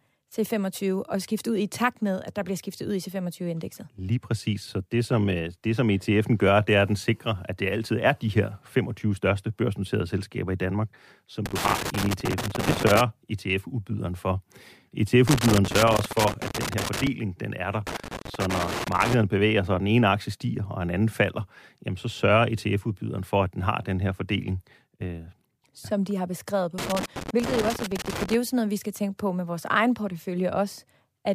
C25 og skifte ud i takt med, at der bliver skiftet ud i C25-indekset. Lige præcis. Så det som, øh, det, som ETF'en gør, det er, at den sikrer, at det altid er de her 25 største børsnoterede selskaber i Danmark, som du har inde i ETF'en. Så det sørger ETF-udbyderen for. ETF-udbyderen sørger også for, at den her fordeling, den er der. Så når markedet bevæger sig, og den ene aktie stiger, og en anden falder, jamen så sørger ETF-udbyderen for, at den har den her fordeling, øh, som de har beskrevet på forhånd, hvilket jo også er vigtigt, for det er jo sådan noget, vi skal tænke på med vores egen portefølje også, at